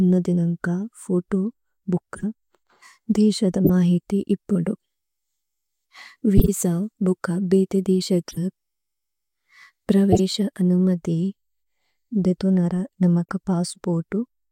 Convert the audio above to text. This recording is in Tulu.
ഛന്ന ദിന ഛക ദിശ മനി। ഛിന ഛക ഖന് ദിശ പ്രിശ ഖനമ് ഥേമ് നര നമക പസ്സ്